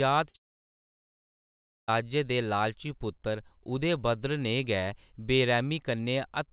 अजातशत्रु राज्य दे लालची पुत्तर उदयभद्र ने गै बेरैह्‌मी कन्नै